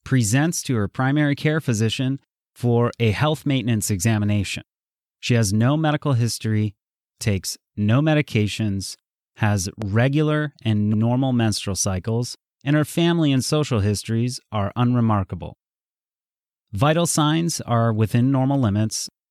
presents to her primary care physician for a health maintenance examination. She has no medical history, takes no medications, has regular and normal menstrual cycles, and her family and social histories are unremarkable. Vital signs are within normal limits,